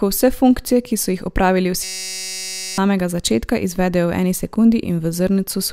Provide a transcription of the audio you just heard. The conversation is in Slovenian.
vse funkcije, ki so jih opravili vsi samega začetka, izvedejo v eni sekundi in v zrncu